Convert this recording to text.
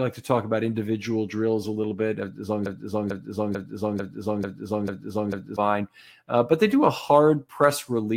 like to talk about individual drills a little bit, as long as fine. Uh, but they do a hard press release